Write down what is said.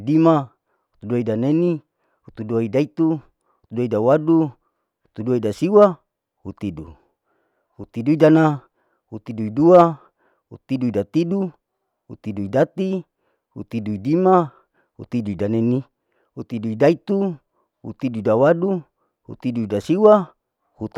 hutuduidima, hutuduadaneni, hutudua daitu, hitiduadawadu, huduadasiwa, hutidu, hutudidana, hutuduidua, hutidudatidu, hutuduidati, hutuduidima, hitidudaneni, hutidudaitu, hutidudawaddu, hutidudasiwa,